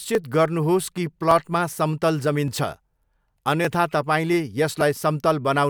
निश्चित गर्नुहोस् कि प्लटमा समतल जमिन छ, अन्यथा तपाईँँले यसलाई समतल बनाउनु